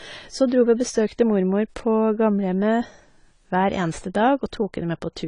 Så dro vi og besøkte mormor på gamlehjemmet hver eneste dag og tok henne med på